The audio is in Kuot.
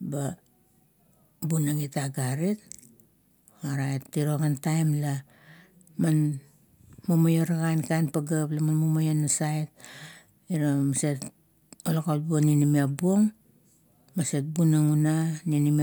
ba, bunang it agarit. Orait iro gan taim la man, mumaiora kain, kain pageap la mumaio nasaet em maset olugut bung ninimiap buong, maset bunang una ninimiap